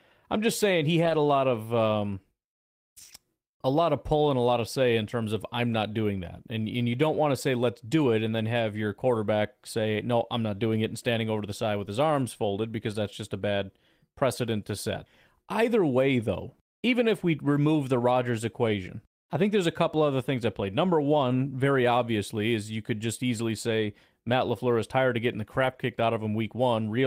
I'm just saying he had a lot of um, a lot of pull and a lot of say in terms of I'm not doing that. And and you don't want to say let's do it and then have your quarterback say no, I'm not doing it and standing over to the side with his arms folded because that's just a bad precedent to set. Either way though, even if we remove the Rodgers equation, I think there's a couple other things I played. Number one, very obviously, is you could just easily say Matt LaFleur is tired of getting the crap kicked out of him week one,